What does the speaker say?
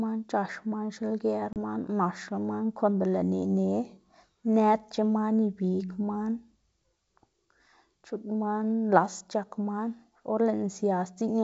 man c̲h̲ax man xilger man, lëꞌ naxla man konde lëꞌná ine nëdc̲h̲a man ibig man, c̲h̲uꞌnn man nlas c̲h̲ak man or lëꞌná sia sdziꞌña